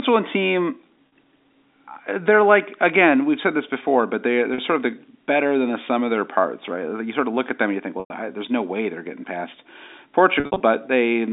Switzerland team. They're like again, we've said this before, but they they're sort of the better than the sum of their parts, right? You sort of look at them and you think, well, there's no way they're getting past Portugal, but they